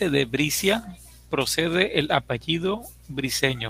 de Bricia, procede el apellido Briceño.